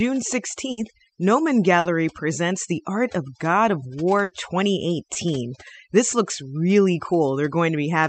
June 16th, Gnomon Gallery presents The Art of God of War 2018. This looks really cool. They're going to be